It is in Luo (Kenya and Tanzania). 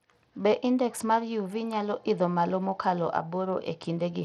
Be index mar UV nyalo idho malo mokalo aboro e kindegi?